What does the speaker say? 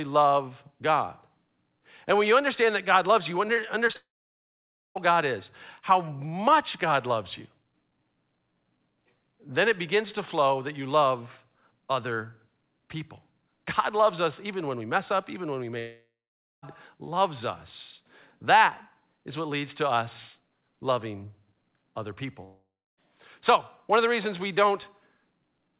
love God. And when you understand that God loves you, you understand God is, how much God loves you, then it begins to flow that you love other people. God loves us even when we mess up, even when we make loves us. That is what leads to us loving other people. So, one of the reasons we don't